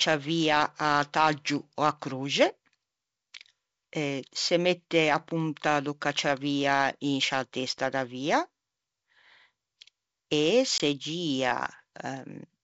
cacciavia à taggio ò a croxe, se mette o cacciavia in sciâ testa da via e se gia